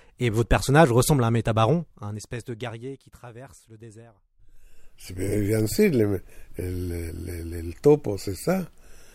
et votre personnage ressemble à un métabaron, un espèce de guerrier qui traverse le désert. C'est bien sûr, le, le, Topo, c'est ça.